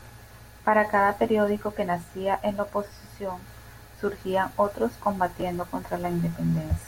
Para cada periódico que nacía en la oposición, surgían otros combatiendo contra la Independencia.